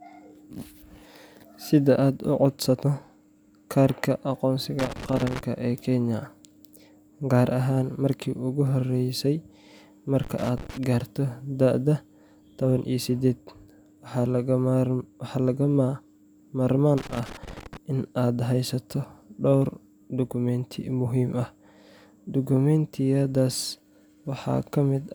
Si aad u codsato kaarka aqoonsiga qaranka ee Kenya, gaar ahaan markii ugu horreysay marka aad gaarto da’da toban iyo sided, waxaa lagama maarmaan ah in aad haysato dhowr dukumiinti muhiim ah. Dukumiintiyadaas waxaa ka mid